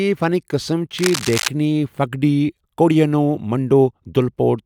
فنٕٛكہِ قٕسٕم چھِ دیکھنی، فُگڈی، کورِڈیِنہو، منٛڈوٗ، دُلپوڈ